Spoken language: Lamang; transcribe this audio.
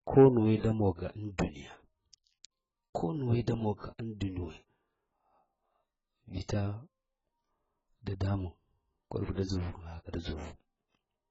ko nuwe da manka ŋ duniya. Ko nuwe da monka ŋ dunuwe. Vita dadamuŋ kwara bə da dzov ku na, haka da dzovu,